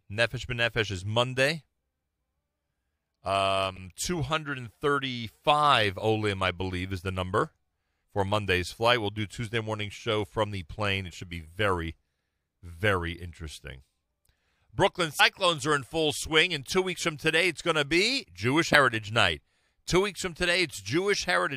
Nefesh B'Nefesh is Monday. Um, 235 Olim, I believe, is the number for Monday's flight. We'll do Tuesday morning show from the plane. It should be very, very interesting. Brooklyn Cyclones are in full swing, and two weeks from today, it's going to be Jewish Heritage Night. Two weeks from today, it's Jewish Heritage